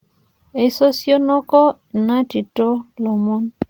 Eisosionoko ina tito lomon.